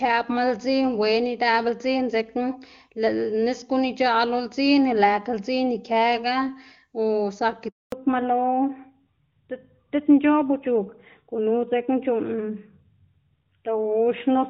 këꞌbma ldzin wen idëꞌb ldzin dzekna lëꞌ nis guꞌn ic̲h̲aꞌ lo ldzin lëꞌkga ldzin ikëga o zak itsuꞌkma lo diꞌt diꞌt nc̲h̲oꞌb uc̲h̲ug gunu dzekna c̲h̲uꞌnn loꞌwu xnuse